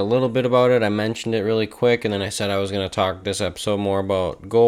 little bit about it. I mentioned it really quick, and then I said I was going to talk this episode more about